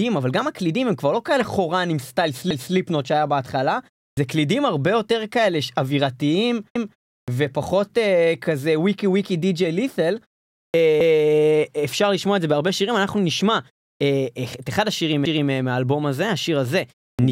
אבל גם הקלידים הם כבר לא כאלה חורן עם סטייל סליפנוט שהיה בהתחלה, זה קלידים הרבה יותר כאלה אווירתיים ופחות אה, כזה וויקי וויקי די ג'יי לית'ל. אה, אפשר לשמוע את זה בהרבה שירים, אנחנו נשמע אה, אה, את אחד השירים אה, מהאלבום הזה, השיר הזה